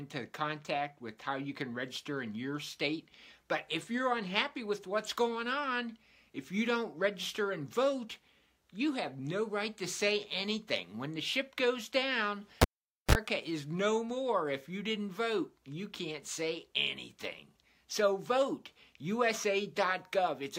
into contact with how you can register in your state. But if you're unhappy with what's going on, if you don't register and vote, you have no right to say anything. When the ship goes down, America is no more, if you didn't vote, you can't say anything. So vote. USA.gov. It's